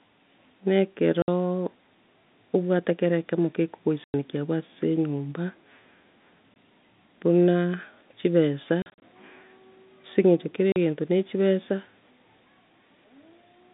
ne ekero obwate kere ekemo kekogoisanekia abwo ase enyomba, buna chibesa, ase eng'encho kera egento ne echibesa,